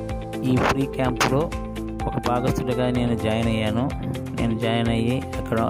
ఈ ఫ్రీ క్యాంప్లో ఒక భాగస్థుడిగా నేను జాయిన్ అయ్యాను నేను జాయిన్ అయ్యి అక్కడ